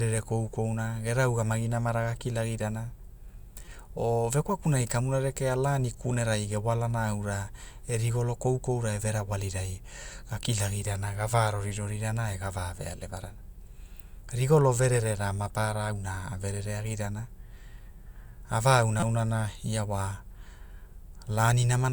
verere koukouna gera ugamagi namara ga kilagirana o vekwaku nagi kamura rekea lani kunerai ge walana aura, e rigolo koukoura e ve rawalirai, ga kilagiranaga va rorihana e ga va vealevarana. Rigolo verere maparara auna ave rereagirana, a va aunaaunana ia wa, lani namana